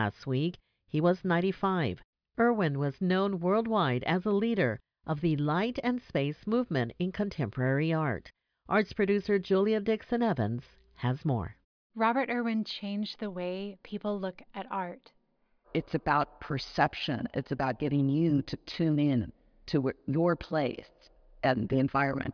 last week. He was 95. Irwin was known worldwide as a leader of the light and space movement in contemporary art. Arts producer Julia Dixon Evans has more. Robert Irwin changed the way people look at art. It's about perception, it's about getting you to tune in to your place and the environment